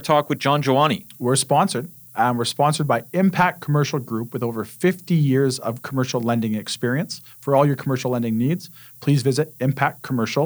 talk with John Giovanni? We're sponsored. Um, we're sponsored by Impact Commercial Group with over 50 years of commercial lending experience. For all your commercial lending needs, please visit impactcommercial.ca.